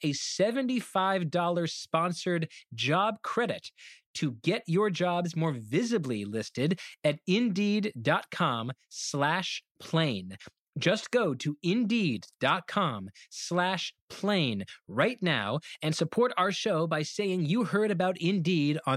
a $75 sponsored job credit to get your jobs more visibly listed at indeed.com slash plain. Just go to indeed.com slash plain right now and support our show by saying you heard about Indeed on